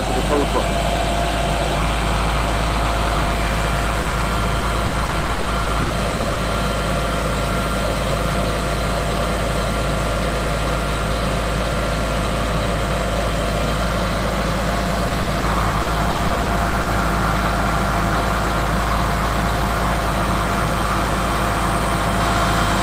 of the tow truck.